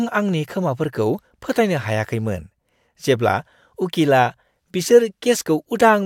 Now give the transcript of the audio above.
आंनि खोमाफोरखौ फोथायनो हायाखैमोन, जेब्ला उकिलआ बिसोर केसखौ उदां